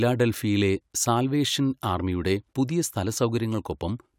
ഫിലാഡൽഫിയയിലെ salvation ആർമിയുടെ പുതിയ സ്ഥലസൗകര്യങ്ങൾക്കൊപ്പം